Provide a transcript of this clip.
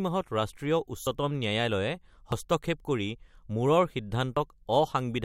মাহত ৰাষ্ট্ৰীয় উচ্চতম ন্যায়ালয়ে হস্তক্ষেপ কৰি মূৰৰ সিদ্ধান্তক অসাংবিধানিক